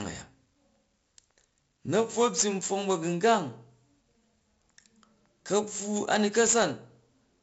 a̱ya, na̱bvu a̱ byyi npfwong ba̱gimgang, ka̱bvu a̱ na ka san u